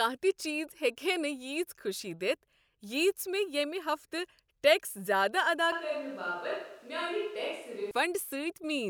کانہہ تہ چیز ہیکہ ہے نہ ییژ خوشی دِتھ ییژ مےٚ ییٚمہ ہفتہٕ ٹیکس زیادٕ ادا کرنہٕ باپت میانہ ٹیکس ریفنڈسۭتۍ میج۔